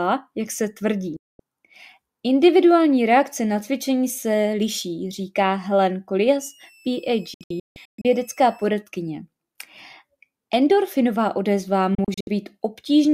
jak se tvrdí. Individuální reakce na cvičení se liší, říká Helen Colias, PhD, vědecká poradkyně. Endorfinová odezva může být obtížně